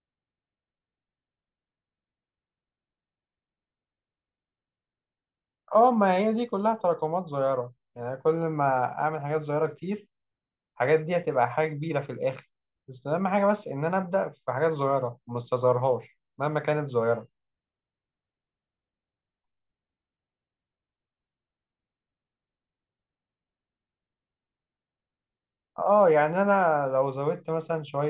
اه ما هي دي كلها تراكمات صغيرة يعني كل ما أعمل حاجات صغيرة كتير الحاجات دي هتبقى حاجة كبيرة في الآخر بس أهم حاجة بس إن أنا أبدأ في حاجات صغيرة وما استظهرهاش مهما كانت صغيرة اه يعني أنا لو زودت مثلا شوية